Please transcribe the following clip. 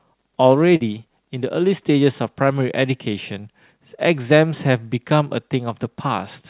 already in the early stages of primary education exams have become a thing of the past